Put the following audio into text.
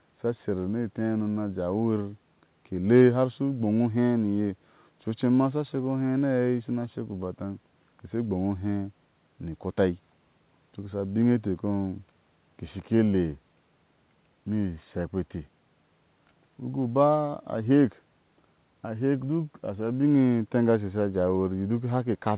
asha sher ni ehé hano, ni a awirir kede har shu gboŋa ode ni iye acu com ma asha shek o ohé ni aɛi ashina sheku bataŋ, ke she gboŋa ohé ni ikɔtai. duk asha bin e ete kom ke shike le ni ishɛkpi ete bik u ku ba a hɛk ahek duk, asha biŋe itɛŋgashe asha jawi yir, duk hake e kapa